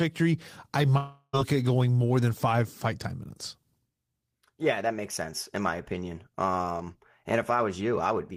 victory, I might look at going more than five fight time minutes. Yeah, that makes sense in my opinion. Um, and if I was you, I would be